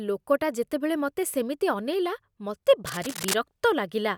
ଲୋକଟା ଯେତେବେଳେ ମତେ ସେମିତି ଅନେଇଲା, ମତେ ଭାରି ବିରକ୍ତ ଲାଗିଲା ।